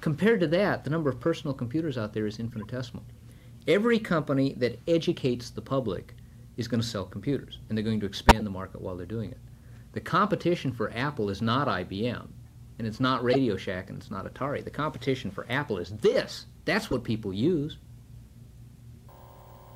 Compared to that, the number of personal computers out there is infinitesimal. Every company that educates the public is going to sell computers, and they're going to expand the market while they're doing it. The competition for Apple is not IBM and it's not Radio Shack and it's not Atari. The competition for Apple is this. That's what people use.